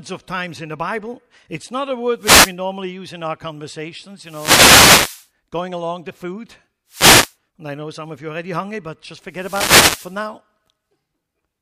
of times in the Bible. It's not a word which we normally use in our conversations, you know, going along the food. And I know some of you are already hungry, but just forget about it for now.